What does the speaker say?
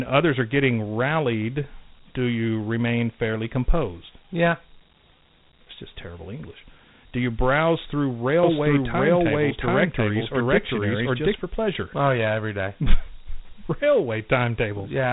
others are getting rallied, do you remain fairly composed? Yeah. It's just terrible English. Do you browse through railway timetables, directories, or dictionaries just for pleasure? Oh yeah, every day. railway timetables. Yeah,